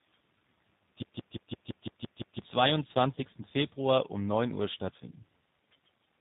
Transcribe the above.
Die am zweiundzwanzigsten Februar um neun Uhr stattfinden.